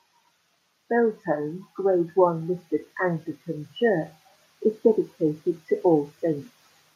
Belton Grade One listed Anglican church is dedicated to All Saints.